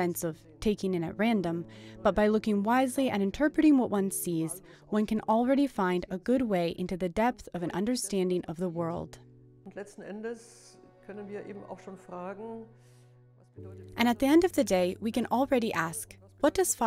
sense of taking in at random, but by looking wisely and interpreting what one sees, one can already find a good way into the depth of an understanding of the world. And at the end of the day, we can already ask, what does